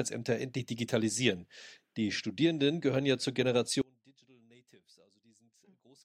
Gesundheitsämter endlich digitalisieren. Die Studierenden gehören ja zur Generation Digital Natives, also die sind mhm. groß